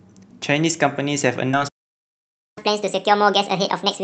Chinese companies have announced plans to secure more gas ahead of next winter